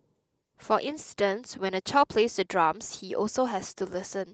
for instance when a child plays the drums he also has to listen